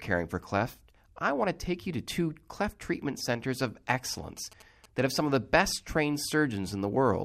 Caring for Cleft, I want to take you to two cleft treatment centers of excellence that have some of the best trained surgeons in the world.